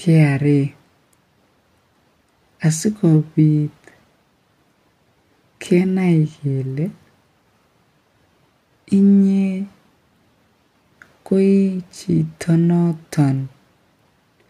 KRA asikobit kenai kelee ko ichito noton